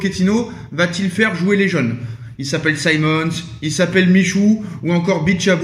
Pochettino va-t-il faire jouer les jeunes il s'appelle Simons, il s'appelle Michou, ou encore Bichabou.